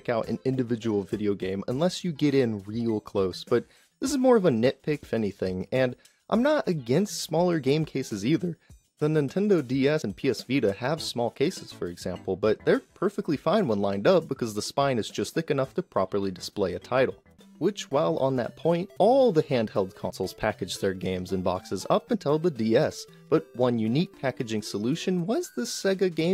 out an individual video game unless you get in real close, but this is more of a nitpick if anything, and I'm not against smaller game cases either. The Nintendo DS and PS Vita have small cases, for example, but they're perfectly fine when lined up because the spine is just thick enough to properly display a title. Which, while on that point, all the handheld consoles packaged their games in boxes up until the DS, but one unique packaging solution was the Sega Game